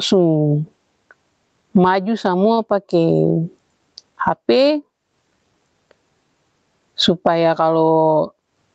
su maju samua pake hp, supaya kalu